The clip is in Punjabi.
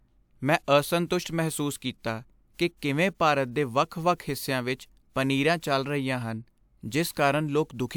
ਮੈਂ ਅਸੰਤੁਸ਼ਟ ਮਹਿਸੂਸ ਕੀਤਾ ਕਿ ਕਿਵੇਂ ਭਾਰਤ ਦੇ ਵੱਖ ਵੱਖ ਹਿੱਸਿਆਂ ਵਿੱਚ ਪਨੀਰਾਂ ਚੱਲ ਰਹੀਆਂ ਹਨ ਜਿਸ ਕਾਰਨ ਲੋਕ ਦੁਖੀ